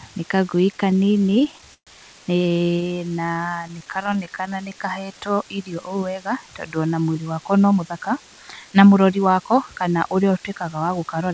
nĩ kagui kanini na nĩ karonekana nĩ kahetwo irio o wega tondũ ona mwĩrĩ wako no mũthaka na mũrori wako kana ũrĩa ũtwĩkaga wa gũkarora